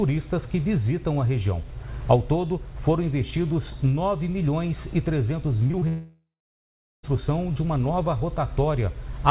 turistas que visitam a região. Ao todo, foram investidos 9 milhões e 300 mil construção de uma nova rotatória